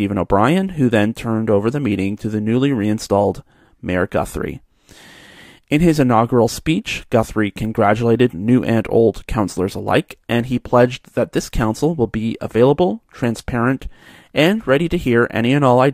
O'Brien, who then turned over the meeting to the newly reinstalled Mayor Guthrie. In his inaugural speech, Guthrie congratulated new and old councillors alike, and he pledged that this council will be available, transparent, and ready to hear any and all